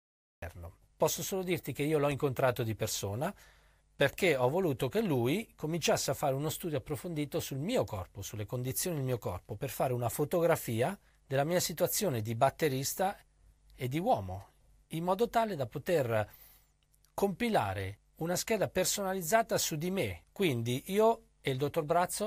l'esterno. Posso solo dirti che io l'ho incontrato di persona, perché ho voluto che lui cominciasse a fare uno studio approfondito sul mio corpo, sulle condizioni del mio corpo, per fare una fotografia della mia situazione di batterista e di uomo, in modo tale da poter compilare una scheda personalizzata su di me. Quindi io e il dottor Brazzo